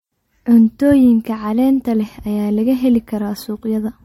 Cuntooyinka caleenta leh ayaa laga heli karaa suuqyada.